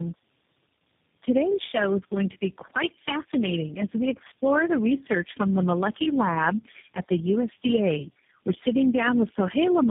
Today's show is going to be quite fascinating as we explore the research from the Maleki Lab at the USDA, we're sitting down with Soheila